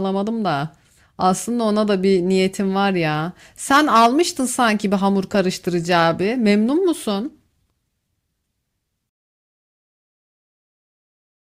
alamadım da. Aslında ona da bir niyetim var ya. Sen almıştın sanki bir hamur karıştırıcı abi. Memnun musun?